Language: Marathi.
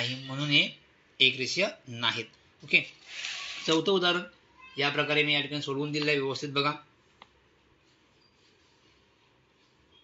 नाही म्हणून हे एक रेषीय नाहीत ओके चौथं उदाहरण या प्रकारे मी या ठिकाणी सोडवून दिलं आहे व्यवस्थित बघा